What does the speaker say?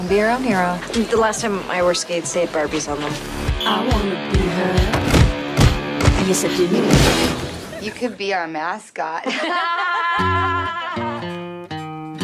Be your own hero. The last time I wore skates, they had Barbies on them. I want to be her. I guess I do. You could be our mascot. I'm